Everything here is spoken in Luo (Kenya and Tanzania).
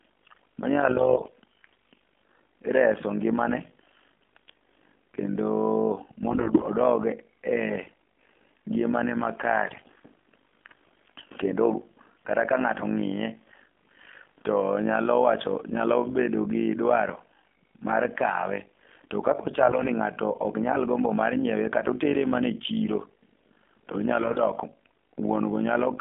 manyalo reso ngimane kendo mondo odog e ngimane ma kare kendo kata ka ng'ato ong'iye to nyalo wacho nyalo bedo gi dwaro mar kawe .To kako chalo ni ng'ato ok nyal gombo mar nyiewo tonyalo dok wuon go nyalo